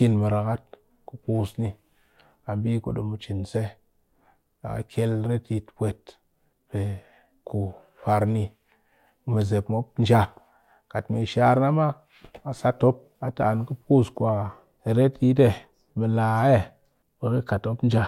mu cin mɨrakat, se shar na mop nje mɨzep mop nja, kat mee shar na maa mop nja a tɨ an ku puus retyit mɨ laa ayaa kat nja